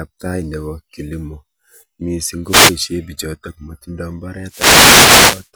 neoo ing' kilimo. Mising' koboisie biichootok matindoi mbaret anan ko bichootok